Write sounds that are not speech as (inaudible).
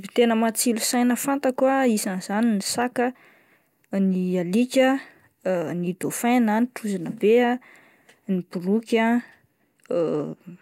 tena matsilo saina fantako ah isan'izany ny saka ah, ny alika, ny dauphin na ny trozona be ah, ny boloky ah (hesitation)